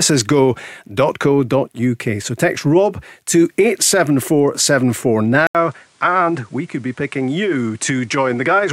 thisisgo.co.uk. So text Rob to 87474 now and we could be picking you to join the guys